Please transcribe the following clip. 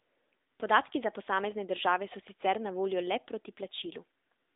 Podatki za posamezne države so sicer na voljo le proti plačilu.